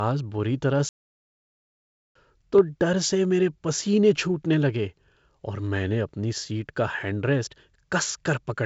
बुरी तरह से तो डर से मेरे पसीने छूटने लगे और मैंने अपनी सीट का हैंड रेस्ट कस कर पकड़